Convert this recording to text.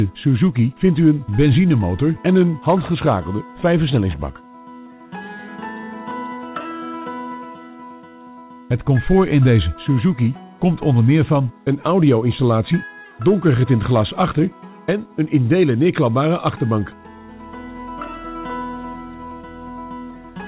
Suzuki vindt u een benzinemotor en een handgeschakelde vijfversnellingsbak. Het comfort in deze Suzuki komt onder meer van een audio-installatie, donker getint glas achter en een in delen neerklapbare achterbank.